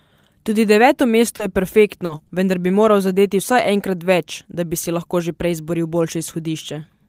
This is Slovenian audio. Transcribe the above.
Tudi deveto mesto je perfektno, vendar bi moral zadeti vsaj enkrat več, da bi si lahko že prej izboril boljše izhodišče.